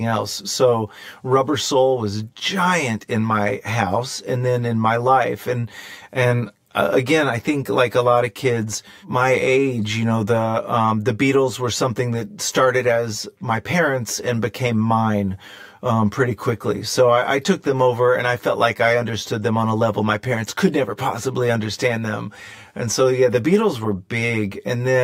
else. So, Rubber Soul was giant in my house, and then in my life, and and uh, again, I think like a lot of kids my age, you know, the um, the Beatles were something that started as my parents and became mine um, pretty quickly. So I, I, took them over and I felt like I understood them on a level my parents could never possibly understand them. And so, yeah, the Beatles were big. And then